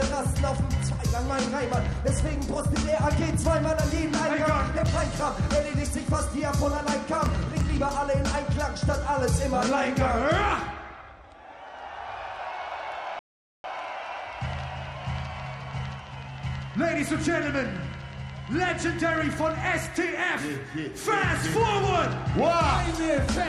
Pederasten auf dem Zweigang, mein Reimann. Deswegen prostet der AG zweimal an jeden Eingang. Der Kleinkram erledigt sich fast wie er von allein kam. Bringt lieber alle in Einklang, statt alles immer. Alleingang. Ladies and Gentlemen, Legendary von STF. Fast Forward. Wow. Keine